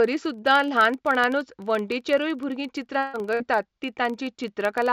तरी सुद्दां ल्हानपणानूच वणटीचेरूय भुरगीं चित्रां रंगयतात ती तांची चित्रकला